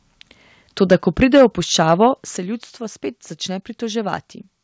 Toda ko pridejo v puščavo, se ljudstvo spet začne pritoževati.